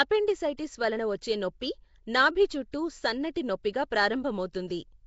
Appendicitis వలన వచ్చే నొప్పి నాభి చుట్టూ సన్నటి నొప్పిగా ప్రారంభమవుతుంది.